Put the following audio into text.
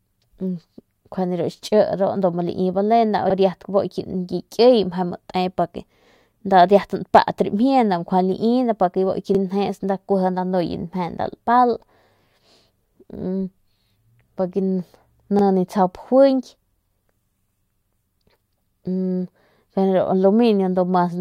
kjuande ru xhi ndu mu lai bale nau riat ki kiy ndu kjuande te pa nda riat npat ramjie bu ki lanjes kuiji nda nuye ki mje pa npal porque ni nip tsajap juiñky y ru aluminio ndu mu mas